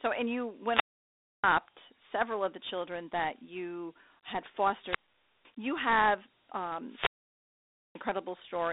So, and you went adopt several of the children that you had fostered. you have um, incredible story